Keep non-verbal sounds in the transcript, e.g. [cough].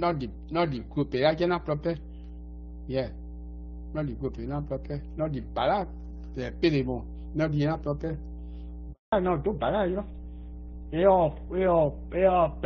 'on di glu-peleh-a 'jeh 'an :porluh pehn-dih, yes, :mor 'on di glu :peleh 'an :porluh 'pehn-dih. :mor 'on di :bhala', :eh no-a 'peleh 'i :daa, :yee' 'an :porluh 'pehn-dih. :bhala-eh, :mor 'on dhe :bhala-eh 'yli, :mor [hesitation] eh se